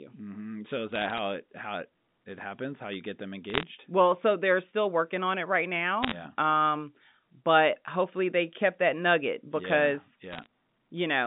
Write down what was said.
you. Mm-hmm. So is that how it how it, it happens? How you get them engaged? Well, so they're still working on it right now. Yeah. Um, but hopefully they kept that nugget because yeah. yeah. You know,